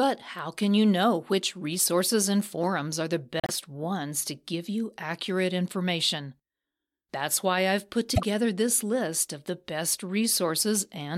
But how can you know which resources and forums are the best ones to give you accurate information? That's why I've put together this list of the best resources and